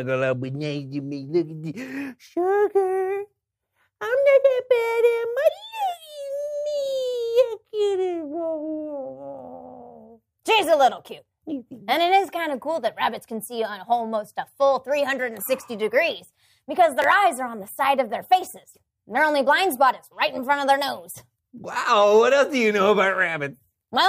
snuggle up with next to me? Look at this. Sugar, I'm not that bad at my me. She's a little cute. And it is kind of cool that rabbits can see on almost a full 360 degrees because their eyes are on the side of their faces. Their only blind spot is right in front of their nose. Wow, what else do you know about rabbits?